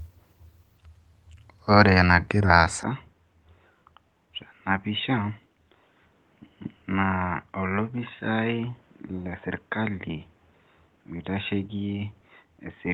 ore enagira aasa tena pisha naa olopisaai lesirkali, oitasheki eseriani